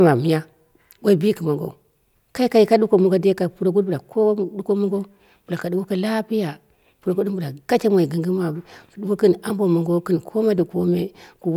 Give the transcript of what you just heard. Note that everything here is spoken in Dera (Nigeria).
ma miya woi bikɨmongou kai kaye koro ɗuko mongo dei puroguruwu bɨla kowe gɨn ɗuko mongo bɨla ka ɗuwoko lapiya, puro guruwu bila gashe moi gɨnɣin kai ɗuko gɨn ambo mongo gɨn kome da kome ku